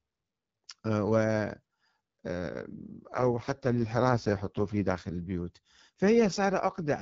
آه، و آه، أو حتى للحراسة يحطوه في داخل البيوت فهي صار عقدة